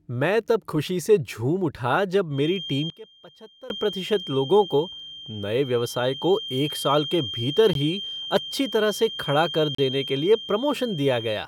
मैं तब खुशी से झूम उठा जब मेरी टीम के पचहत्तर प्रतिशत लोगों को नए व्यवसाय को एक साल के भीतर ही अच्छी तरह से खड़ा कर देने के लिए प्रमोशन दिया गया।